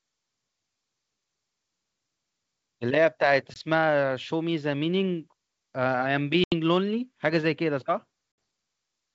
اللي هي بتاعت اسمها show me the meaning uh, I am being lonely حاجه زي كده صح